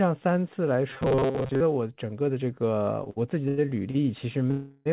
上三次来说，我觉得我整个的这个我自己的履历其实没